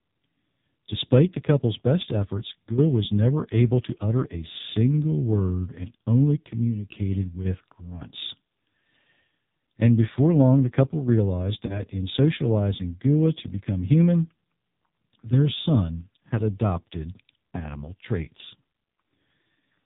Despite the couple's best efforts, Gua was never able to utter a single word and only communicated with grunts. And before long, the couple realized that in socializing Gua to become human, their son had adopted animal traits.